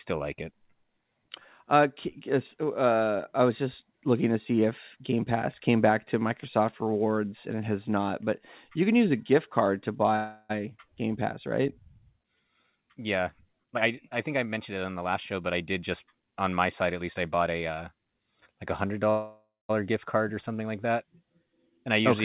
still like it uh, uh i was just looking to see if Game Pass came back to Microsoft Rewards, and it has not. But you can use a gift card to buy Game Pass, right? Yeah, like I, I think I mentioned it on the last show, but I did just on my side at least I bought a uh, like a hundred dollar gift card or something like that, and I usually